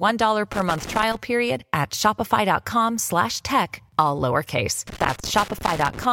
$1 per month trial period at shopify.com slash tech, all lowercase. That's shopify.com